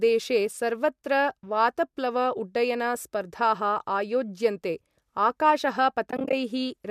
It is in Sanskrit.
देशे सर्वत्र वातप्लव उड्डयन स्पर्धाः आयोज्यन्ते, आकाशः पतङ्गैः